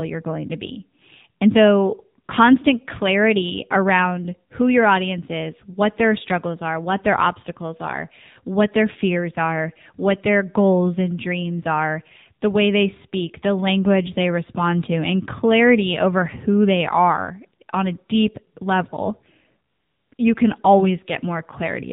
you're going to be. And so constant clarity around who your audience is, what their struggles are, what their obstacles are, what their fears are, what their goals and dreams are, the way they speak, the language they respond to, and clarity over who they are on a deep level, you can always get more clarity